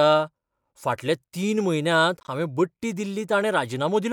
फाटल्या तीन म्हयन्यांत हांवें बडटी दिल्ली ताणे राजिनामो दिलो?